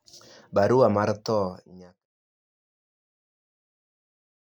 barua mar tho nyaka chiw gi serikal